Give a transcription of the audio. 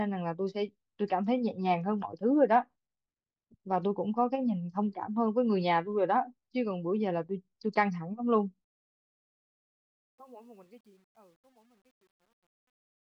nên rằng là tôi sẽ tôi cảm thấy nhẹ nhàng hơn mọi thứ rồi đó và tôi cũng có cái nhìn thông cảm hơn với người nhà tôi rồi đó chứ còn bữa giờ là tôi tôi căng thẳng lắm luôn có mỗi một mình cái chuyện ừ có mỗi mình cái chuyện ngủ nghỉ thôi mà sao